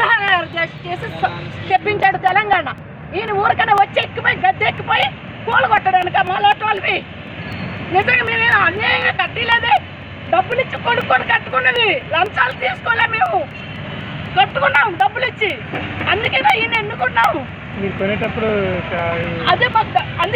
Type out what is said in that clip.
నిరహార చేసి తెప్పించాడు తెలంగాణ ఈయన ఊరికనే వచ్చి ఎక్కిపోయి గద్దె ఎక్కిపోయి కూలు కొట్టడానికి మాలోటోళ్ళవి నిజంగా మేము అన్యాయంగా కట్టలేదే డబ్బులు ఇచ్చి కొనుక్కొని కట్టుకున్నది లంచాలు తీసుకోలే మేము కట్టుకున్నాం డబ్బులు ఇచ్చి అందుకే ఈయన ఎన్నుకున్నాము అదే అందుకే